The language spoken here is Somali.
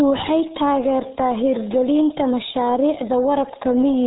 waxay taageertaa hirgelinta mashaariicda waraabka miyiga.